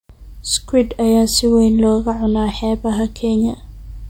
Squid ayaa si weyn looga cunaa xeebaha Kenya.